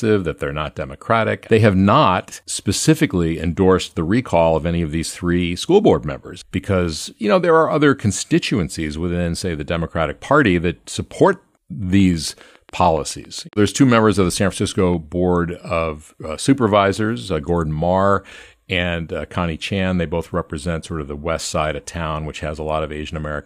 that they're not democratic. They have not specifically endorsed the recall of any of these three school board members because, you know, there are other constituencies within, say, the Democratic Party that support these policies. There's two members of the San Francisco Board of uh, Supervisors, uh, Gordon Mar and uh, Connie Chan. They both represent sort of the west side of town, which has a lot of Asian American